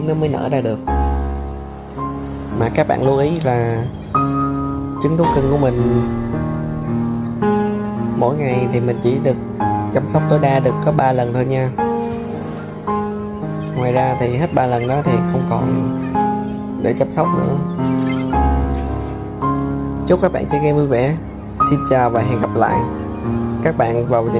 nó mới nở ra được mà các bạn lưu ý là trứng thú cưng của mình mỗi ngày thì mình chỉ được chăm sóc tối đa được có 3 lần thôi nha ngoài ra thì hết 3 lần đó thì không còn để chăm sóc nữa chúc các bạn chơi game vui vẻ Xin chào và hẹn gặp lại các bạn vào